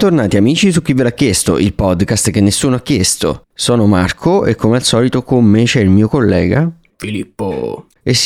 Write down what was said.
Bentornati amici su Chi ve l'ha chiesto, il podcast che nessuno ha chiesto. Sono Marco e come al solito con me c'è il mio collega Filippo. E